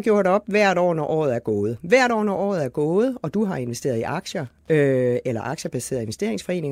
gjort op hvert år, når året er gået. Hvert år, når året er gået, og du har investeret i aktier øh, eller aktiebaserede investeringsforeninger,